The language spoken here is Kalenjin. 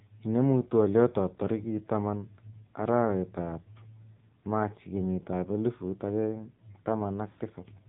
Inemuu twoliotab tarikit taman arawetab machi kenyitab elifut aenge taman ak tisab